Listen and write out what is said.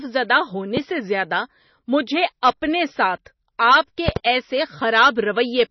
زدہ ہونے سے زیادہ مجھے اپنے ساتھ آپ کے ایسے خراب رویے